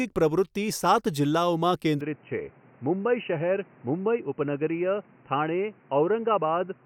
પ્રવૃત્તિ સાત જિલ્લાઓમાં કેન્દ્રિત છેઃ મુંબઈ શહેર, મુંબઈ ઉપનગરીય, થાણે, ઔરંગાબાદ,